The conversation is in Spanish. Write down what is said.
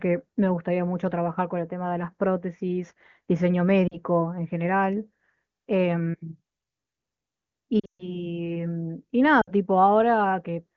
que me gustaría mucho trabajar con el tema de las prótesis, diseño médico en general. em, y, mm, y nada, tipo, ahora que